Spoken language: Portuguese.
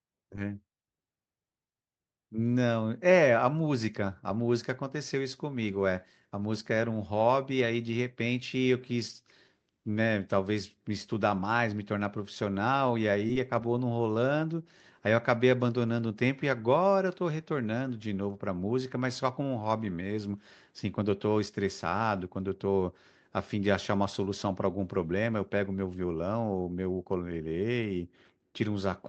é. Não, é, a música. A música aconteceu isso comigo, é. A música era um hobby, aí de repente eu quis. né, talvez me estudar mais, me tornar profissional, e aí acabou não rolando. Aí eu acabei abandonando o tempo e agora eu tô retornando de novo pra música, mas só como um hobby mesmo, assim, quando eu tô estressado, quando eu tô a fim de achar uma solução para algum problema, eu pego meu violão ou meu ukulele e tiro uns